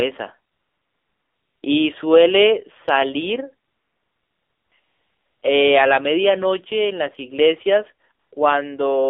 cabeza. Y suele salir eh, a la medianoche en las iglesias cuando